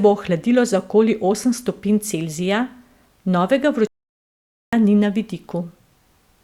bo ohladilo za okoli osem stopinj Celzija, novega ni na vidiku.